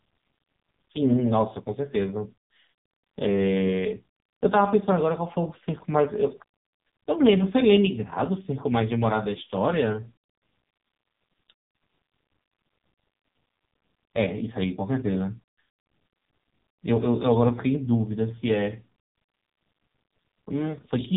Sim, nossa, com certeza. É, eu tava pensando agora qual foi o cerco mais. Eu, eu não lembro, foi Leningrado o cerco mais demorado da história? É, isso aí, com certeza. Eu, eu, eu agora fiquei em dúvida se é. Hum, foi